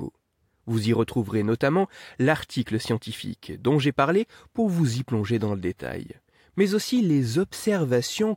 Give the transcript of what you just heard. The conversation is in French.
Vous y retrouverez notamment l'article scientifique dont j'ai parlé pour vous y plonger dans le détail, mais aussi les observations